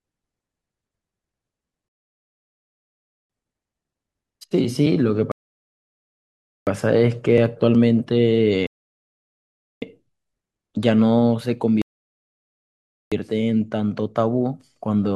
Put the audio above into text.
Sí, sí, lo que pasa es que actualmente ya no se convierte en tanto tabú cuando